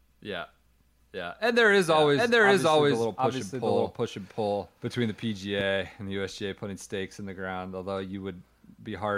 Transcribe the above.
Yeah, yeah, and there is always obviously the little push and pull between the PGA and the USGA putting stakes in the ground. Although you would be hard